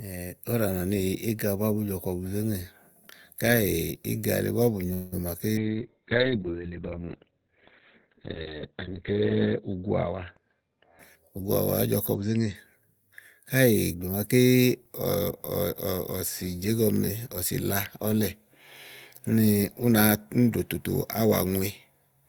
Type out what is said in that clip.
ówò ɖàa nɔ ni íga búá bùú jɔ kɔ bu zé ŋè, káèè íga le búá bù nyo, káyi ìgbè wèe lèe ba mùà anikɛ́ uguàwa, uguàwa àá jɔ kɔ bu zé ŋè káèè ìgbè màaké ɔ̀ ɔ̀ ɔ̀ ɔ̀ ɔ̀sì jèégɔme, ɔ̀sì làa ɔlɛ úni ú nàáa úni ɖòo toto áwaŋue,